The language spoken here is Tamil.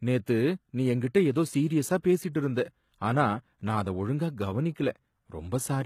நேத்து நீ என்கிட்ட ஏதோ சீரியஸா பேசிட்டு இருந்த, ஆனா நான் அத ஒழுங்கா கவனிக்கல, ரொம்ப சாரி